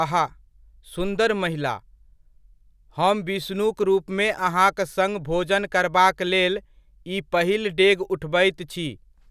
अहा! सुन्दर महिला, हम विष्णुक रूपमे अहाँक सङ्ग भोजन करबाक लेल ई पहिल डेग उठबैत छी।